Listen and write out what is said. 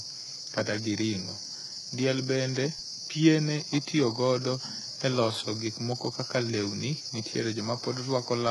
Kata gi ring'o, diel bende piene itiyo godo eloso gik moko kaka lewni nitiere joma pod ruako law